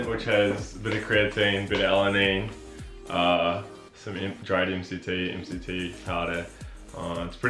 which has a bit of creatine, a bit of alanine, uh, some dried MCT, MCT powder. Uh, it's pretty